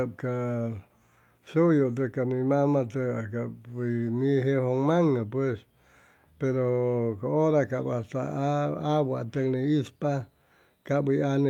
ca suyu cap can mamatʉgay cap hʉy ni jejʉnmaŋʉ pues pero ca hora cap ca watʉg ni ispa cap anne